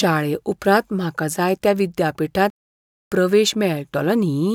शाळे उपरांत म्हाका जाय त्या विद्यापीठांत प्रवेश मेळतलो न्ही?